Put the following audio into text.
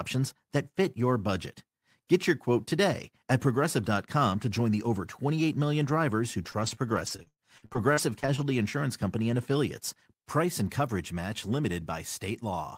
options that fit your budget. Get your quote today at progressive.com to join the over 28 million drivers who trust Progressive. Progressive Casualty Insurance Company and Affiliates. Price and coverage match limited by state law.